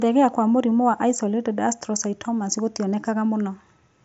Gũthegea kwa mũrimũ wa isolated astrocytomas gũtionekaga mũno